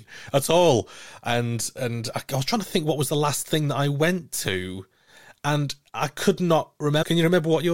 at all and and I, I, was trying to think what was the last thing that I went to and I could not remember can you remember what